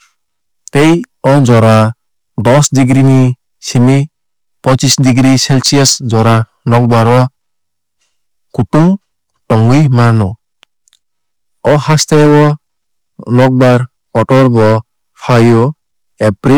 tei o jorao dos degree ni simi pochish degree celcius jora nokbar o kutung tongwui mano. O haste o nokbar kotor bo fai o april